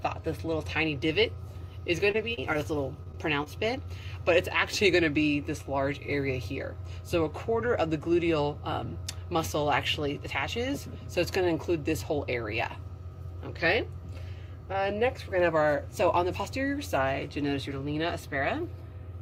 thought this little tiny divot is gonna be, or this little pronounced bit, but it's actually gonna be this large area here. So a quarter of the gluteal um, muscle actually attaches. So it's gonna include this whole area okay? Uh, next, we're gonna have our, so on the posterior side, you notice your the linea aspera.